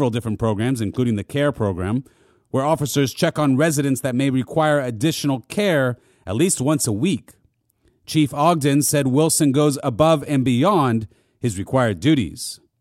different programs, including the CARE program, where officers check on residents that may require additional care at least once a week. Chief Ogden said Wilson goes above and beyond his required duties.